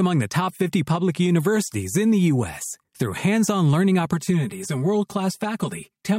among the top 50 public universities in the U.S. Through hands on learning opportunities and world class faculty, Temple